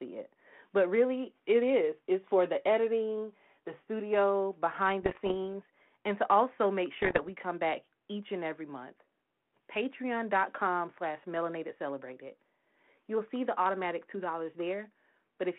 see it. But really, it is. It's for the editing, the studio, behind the scenes, and to also make sure that we come back each and every month. Patreon.com slash melanated celebrated. You'll see the automatic $2 there, but if